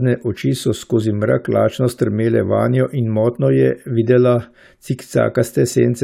oči so skozi mrak lačno strmele vanjo in motno je videla cikcakaste sence